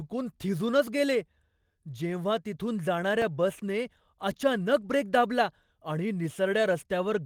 हबकून थिजूनच गेले, जेव्हा तिथून जाणाऱ्या बसने अचानक ब्रेक दाबला आणि निसरड्या रस्त्यावर